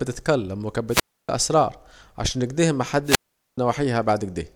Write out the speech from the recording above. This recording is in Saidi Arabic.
بتتكلم وكات الأسرار، عشان اكده محدش نواحيها بعد اكده